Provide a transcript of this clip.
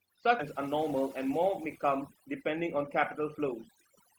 such are normal and more may come depending on capital flows